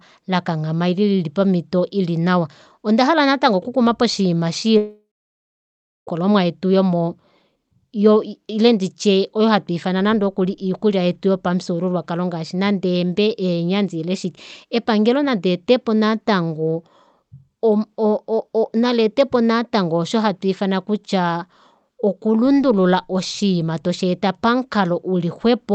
lakanghama ile lili pomito ilinawa ondahala natango okukuma poshinima shoilongomwa iilikolomwa yetu yomo ile nditye oyo hatuufana iikulya yetu yopamufyuululwakalo ngaashi nande eembe eenyandi ile shike epangelo naleetepo natango o- o- naletepo natango osho hatuufana kutya okulundulula oshiima tosheeta pamukalo uli xwepo